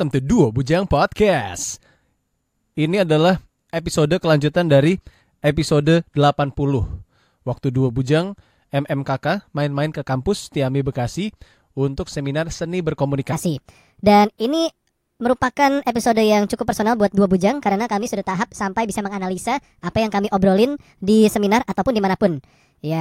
to Duo Bujang Podcast. Ini adalah episode kelanjutan dari episode 80. Waktu Duo Bujang MMKK main-main ke kampus Tiami Bekasi untuk seminar seni berkomunikasi. Dan ini merupakan episode yang cukup personal buat Duo bujang karena kami sudah tahap sampai bisa menganalisa apa yang kami obrolin di seminar ataupun dimanapun. Ya